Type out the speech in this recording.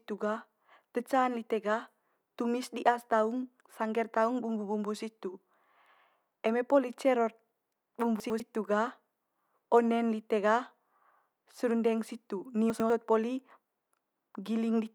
gah te ca'n lite gah tumis di'as taung sangger taung bumbu bumbu situ. Eme poli cero'd bumbu situ gah one'd lite gah serundeng situ nio sot poli giling dite